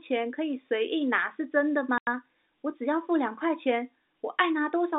钱可以随意拿，是真的吗？我只要付两块钱，我爱拿多少